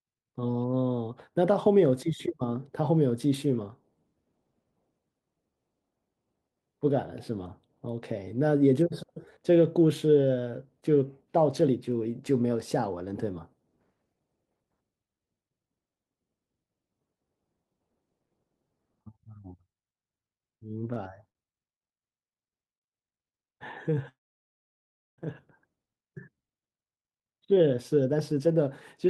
哦，那他后面有继续吗？他后面有继续吗？不敢了是吗？OK，那也就是这个故事就到这里就就没有下文了，对吗？明白。是是，但是真的就